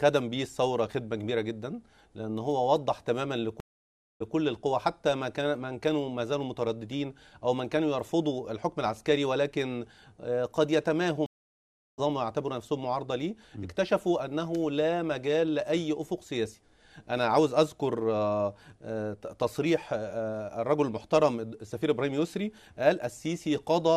خدم به الثوره خدمه كبيره جدا لان هو وضح تماما لكل القوى حتى ما كان من كانوا ما زالوا مترددين او من كانوا يرفضوا الحكم العسكري ولكن قد يتماهوا النظام ويعتبروا نفسهم معارضه ليه اكتشفوا انه لا مجال لاي افق سياسي انا عاوز اذكر آه، آه، تصريح آه، الرجل المحترم السفير ابراهيم يسري قال السيسي قضى